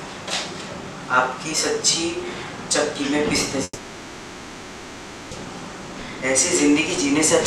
आपकी सच्ची चक्की में पिसते ऐसी ज़िंदगी जीने से अच्छा